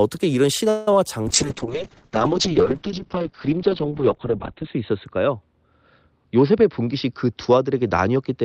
어떻게 이런 신화와 장치를 통해 나머지 1 2 지파의 그림자 정부 역할을 맡을 수 있었을까요? 요셉의 분깃이 그 두 아들에게 나뉘었기